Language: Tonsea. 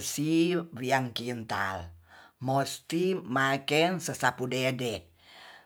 Mabersih liang kintal mosti maken sesapu dede,